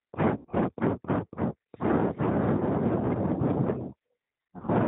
Eugène Chartier a étudié le violon avec Alfred